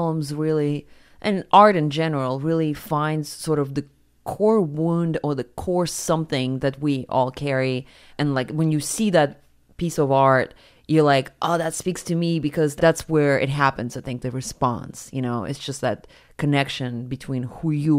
films really and art in general really finds sort of the core wound or the core something that we all carry and like when you see that piece of art you're like, oh, that speaks to me because that's where it happens. I think the response, you know, it's just that connection between who you